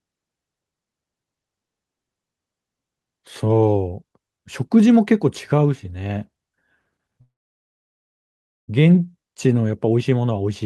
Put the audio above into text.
そう。食事も結構違うしね。現地のやっぱ美味しいものは美味し